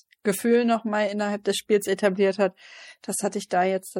Gefühl nochmal innerhalb des Spiels etabliert hat. Das hatte ich da jetzt